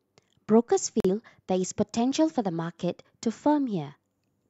brokers feel there is potential for the market to firm here